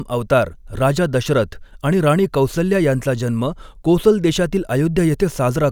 अवतार, राजा दशरथ आणि राणी कौसल्या यांचा जन्म कोसलदेशातील अयोध्या येथे साजरा